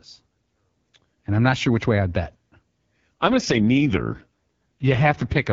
And I'm not sure which way i bet. I'm going to say neither. You have to pick them.